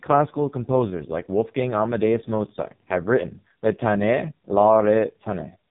classical composers, like Wolfgang Amadeus Mozart have written "Litaniae lauretanae".